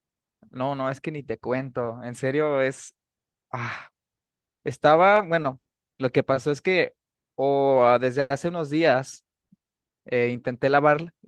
No, no, es que ni te cuento. En serio, es... Ah, estaba, bueno, lo que pasó es que o ah, desde hace unos días eh, intenté lavar